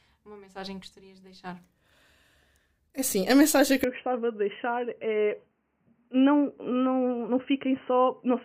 uma mensagem que gostarias de deixar? É assim, a mensagem que eu gostava de deixar é não, não, não, fiquem só, não se